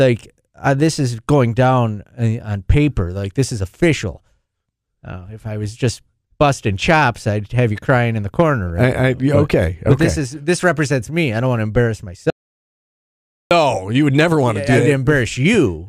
like uh, this is going down uh, on paper. Like this is official. Uh, if I was just busting chops, I'd have you crying in the corner. Right I, I, okay, okay. But this is this represents me. I don't want to embarrass myself. No, you would never want to do I'd that. embarrass you,